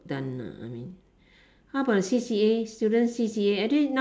done ah I mean how about the C_C_A students C_C_A actually now